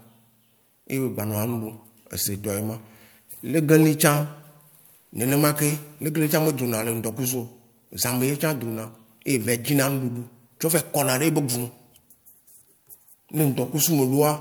ye be gba nɔna nu ɖu. Ese tɔ ye ma. Legĩli tsã, nenema ye. Legĩli tsã me drona le ŋdɔkusuo, zãme ye etsã drona ye e va yi dzina ŋɖuɖu tsɔ vayi kɔna ɖe ye be gume. Ne ŋdɔkusume ɖoa,